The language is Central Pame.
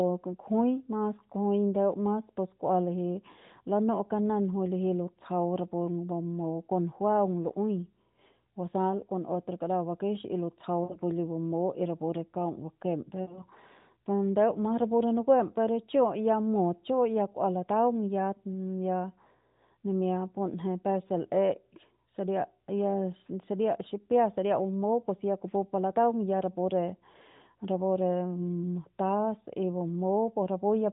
kujui mas kujui ndeu mas pus k'ua liji lanu'u kananjui liji lutsjau rapu bamu kon juaung lu'uei lusal kon otro kara bakex y lutsjau rapu li bumu y rapu re kaung bakem pero per ndeu mas rapu re nukuem per chu ya mut chu' ya kua lataung ya ya nimia punje peuk se l'ei saria ya saria xipia saria bumu pus kupu pu lataung ya rapu re rapu re tas y bumu rapu ya